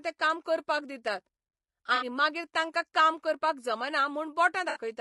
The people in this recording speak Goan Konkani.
तें काम करपाक दितात, आनी मागीर तांकां काम करपाक जमना म्हूण बोटां दाखयतात.